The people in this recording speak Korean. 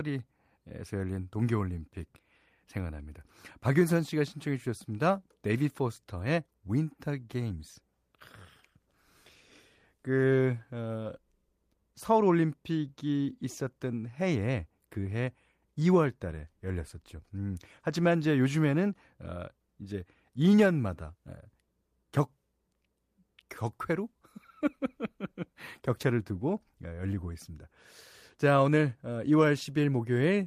열린 동계 올림픽 생각납니다. 박윤선 씨가 신청해 주셨습니다. 데이비 포스터의 윈터 게임스. 그 어, 서울 올림픽이 있었던 해에 그 해 2월 달에 열렸었죠. 음, 하지만 이제 요즘에는 어, 이제 2년마다 격 격회로 격차를 두고 예, 열리고 있습니다. 자, 오늘 2월 어, 10일 목요일